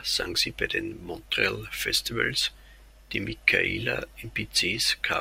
sang sie bei den "Montreal Festivals" die Micaëla in Bizets